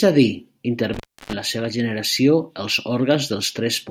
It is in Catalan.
a dir, intervenen la seva generació els òrgans dels tres